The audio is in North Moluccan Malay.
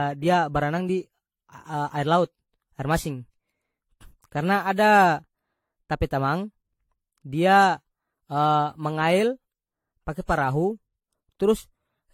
dia berenang di a a- air laut air masing karena ada ta pe tamang dia mangael pake parahu trus